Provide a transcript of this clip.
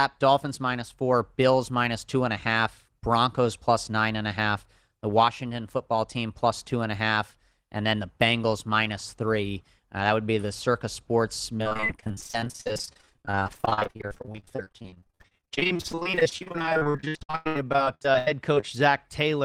Dolphins minus four, Bills minus two and a half, Broncos plus nine and a half, the Washington football team plus two and a half, and then the Bengals minus three. that would be the Circa Sports Million consensus five here for week 13. James Salinas, you and I were just talking about uh, head coach Zac Taylor